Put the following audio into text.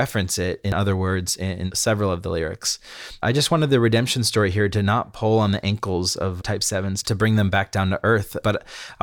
reference it in other words in, in several of the lyrics. I just wanted the redemption story here to not pull on the ankles of type 7s to bring them back down to earth, but I